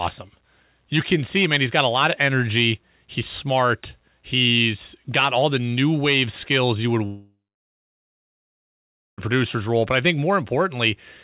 awesome. You can see, man, he's got a lot of energy. He's smart. He's got all the new wave skills you would producer's role. But I think more importantly,